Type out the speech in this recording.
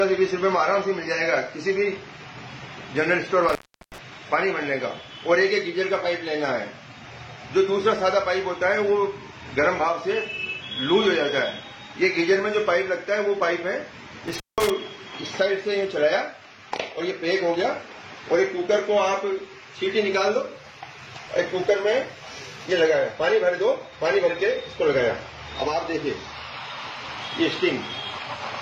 से बीस रूपये में आराम से मिल जाएगा किसी भी जनरल स्टोर पानी भरने का और एक एक गीजर का पाइप लेना है जो दूसरा सादा पाइप होता है वो गर्म भाव से लूज हो जाता है ये गीजर में जो पाइप लगता है वो पाइप है इस साइड से यूं चलाया और ये पैक हो गया और ये कुकर को आप सीटी निकाल दो एक कुकर में ये लगाया पानी भर दो पानी भर के इसको लगाया अब आप देखिए ये स्टीम